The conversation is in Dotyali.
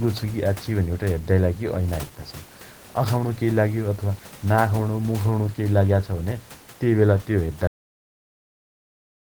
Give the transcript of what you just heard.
छु की आच्छि भनिबट हेद्दाइ लागि अइना हेद्दा छन् । आँखाम्णो केइ लाग्यो अथवा नाखौम्णो मुखौम्णो केइ लाग्या छ भने तेइबेला त्यो हेद्दा